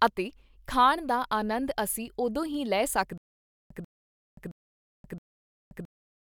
ਅਤੇ ਖਾਣ ਦਾ ਆਨੰਦ ਅਸੀਂ ਉਦੋਂ ਹੀ ਲੈ ਸਕਦੇ